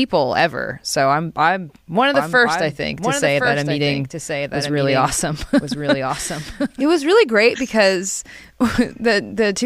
people ever. So I'm I'm one of the first I think to say that a meeting was really awesome. it was really great because the the two